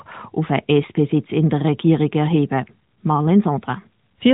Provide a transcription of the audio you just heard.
auf einen SP-Sitz in der Regierung erheben. Marlene Sondra.